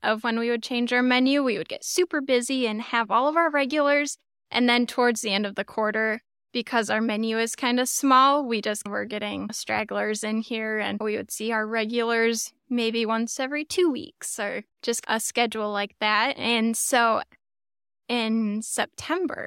of when we would change our menu, we would get super busy and have all of our regulars. And then towards the end of the quarter, because our menu is kind of small, we just were getting stragglers in here and we would see our regulars maybe once every two weeks or just a schedule like that. And so in September,